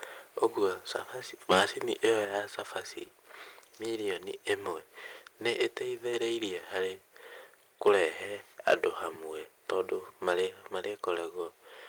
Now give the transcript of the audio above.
Ũguo macini ĩyo ya cabaci mirioni ĩmwe nĩ ĩteithĩrĩirie harĩ kũrehe andũ hamwe tondũ marĩkoragwo